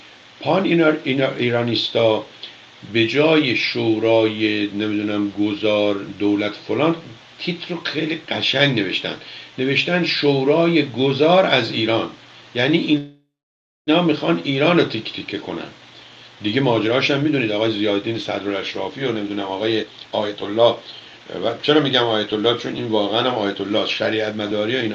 پان ایرانیستا به جای شورای نمیدونم گذار دولت فلان تیتر رو خیلی قشنگ نوشتن نوشتن شورای گذار از ایران یعنی اینا میخوان ایران رو تیک تیکه کنن دیگه ماجراش هم میدونید آقای زیادین صدرالاشرافی و نمیدونم آقای آیت الله و چرا میگم آیت الله چون این واقعا هم آیت الله شریعت مداری و